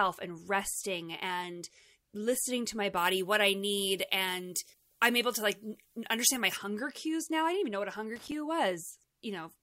and resting and listening to my body, what I need, and I'm able to like understand my hunger cues now. I didn't even know what a hunger cue was, you know,